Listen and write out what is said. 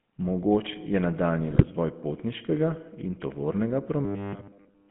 Mogoč je nadaljnji razvoj potniškega in tovornega prometa.